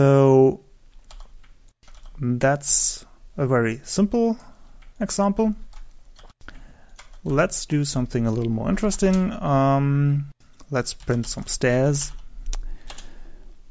So that's a very simple example. Let's do something a little more interesting. Um, let's print some stairs.